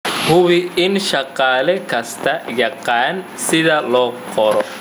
Hubi in shaqaale kastaa yaqaan sida loo qoro.